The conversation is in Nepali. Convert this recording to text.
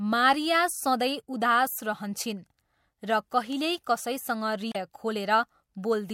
मारिया सधैँ उदास रहन्छिन् र कहिल्यै कसैसँग हृदय खोलेर